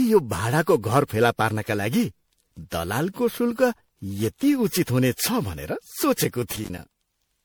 यो भाडाको घर फेला पार्नका लागि दलालको शुल्क यति उचित हुनेछ भनेर सोचेको थिइनँ!